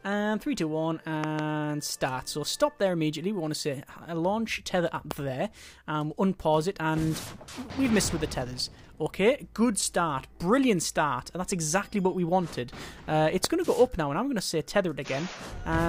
and 3, 2, 1 and start. So stop there immediately, we want to say launch tether up there, um, unpause it and we've missed with the tethers. Okay, good start, brilliant start, and that's exactly what we wanted. Uh, it's going to go up now, and I'm going to say tether it again.